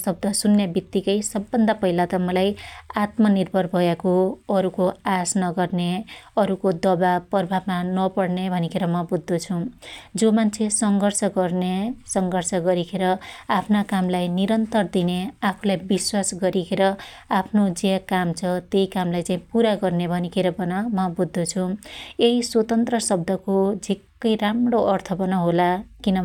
शब्द सुन्या बित्त्तीकै सब भन्दा पहिला त मुलाई आत्मनिर्भर भयाको ,अरुको आश नगर्न्या अरुको दबाब प्रभावमा नपण्न्या भनिखेर म बुद्दो छु । जो मान्छे संघर्ष गर्नया संघर्ष गरीखेर आफना कामलाई निरन्तर दिन्या आफुलाई बिश्वास गरीखेर आफ्नो ज्या काम छ त्यई कामलाई चाइ पुरा गर्न्या भनिखेर पन म बुद्दछु । यै सोतन्त्र शब्दको झिक्कै राम्णो अर्थ पन होला किन